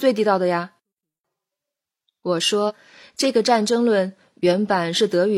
最地道的呀。”我说：“这个《战争论》原版是德语